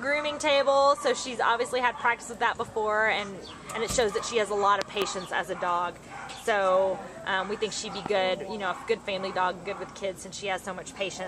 grooming table, so she's obviously had practice with that before, and, and it shows that she has a lot of patience as a dog. So um, we think she'd be good, you know, a good family dog, good with kids since she has so much patience.